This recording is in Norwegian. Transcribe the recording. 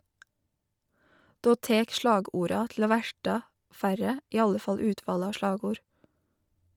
Då tek slagorda til å verta færre - i alle fall utvalet av slagord.